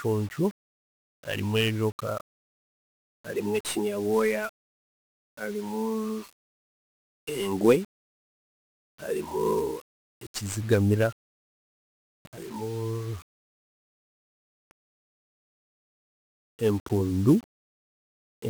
ekicuncu, harimu enjoka, harimu ekinyabwooya, harimu engwe, harimu ekizigamira, harimu empundu,